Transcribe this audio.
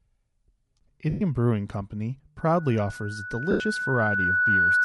Idiom Brewing Company proudly offers a delicious variety of beers to